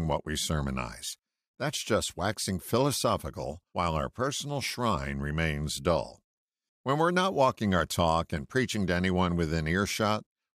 what we sermonize. That's just waxing philosophical while our personal shrine remains dull. When we're not walking our talk and preaching to anyone within earshot,